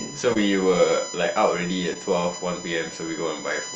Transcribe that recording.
so we were like out already ah twelve one P_M so we go and buy